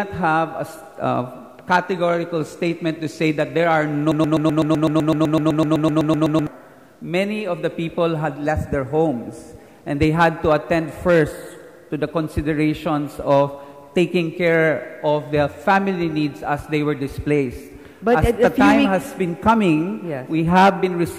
not have a uh, categorical statement to say that there are no many of the people had left their homes and they had to attend first to the considerations of taking care of their family needs as they were displaced. But as the time has been coming, yes. we have been